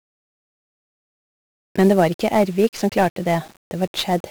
Men det var ikke Ervik som klarte det , det var Chad